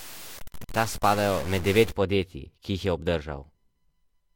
Ta spadajo med devet podjetij, ki jih je obdržal.